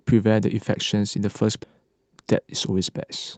prevent the infections in the first that is always best